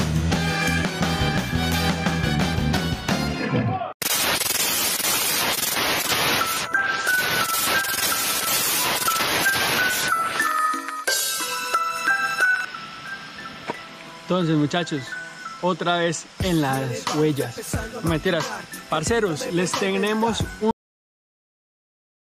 Entonces, muchachos, otra vez en las huellas. No mentiras, parceros, les tenemos un